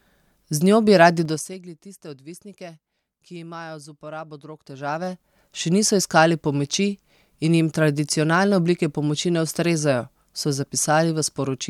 Z njo bi radi dosegli tiste odvisnike, ki imajo z uporabo drog težave, še niso iskali pomoči in jim tradicionalne oblike pomoči ne ustrezajo, so zapisali v sporočilu